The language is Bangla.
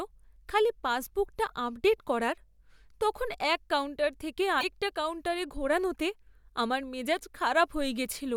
খালি পাসবুকটা আপডেট করার, তখন এক কাউন্টার থেকে আরেকটা কাউন্টারে ঘোরানোতে আমার মেজাজ খারাপ হয়ে গেছিল।